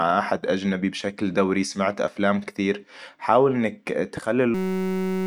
مع أحد اجنبي بشكل دوري سمعت افلام كثير. حاول إنك تخلي